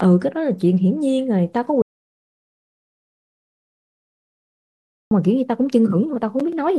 ừ cái đó là chuyện hiển nhiên rồi tao có quyền mà kiểu như tao cũng chưng hửng mà tao không biết nói